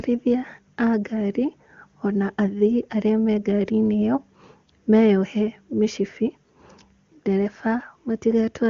Atwarithia a ngari, ona athii arĩa mengari-inĩ ĩyo, meyohe mĩcibi, ndereba matigatware